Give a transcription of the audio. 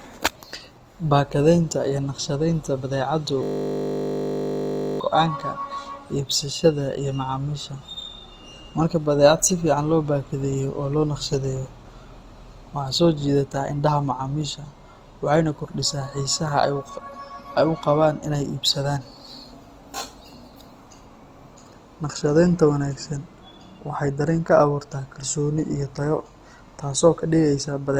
Badadhenta iyo naqshadenta badecado goanka ibsashaadu iyo macamisha marki badecaada sifican lo naqshaadeyo waxaa so jidataa indaha macamishu waxena kordisa xisa ee u qawan in ee ibsadan, naqshaadenta wanagsan waxee taya ka aburta tas oo kadigeysa